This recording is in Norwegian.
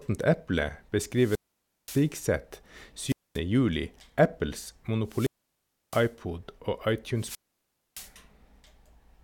råttent eple" beskriver Spigseth 7. juli Apples iPod- og